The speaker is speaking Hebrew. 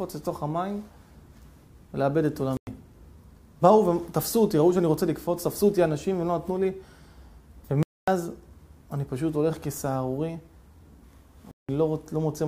לתוך המים ולאבד את עולמי. באו ותפסו אותי, ראו שאני רוצה לקפוץ, תפסו אותי אנשים ולא נתנו לי, ומאז אני פשוט הולך כסהרורי, ואני לא, לא מוצא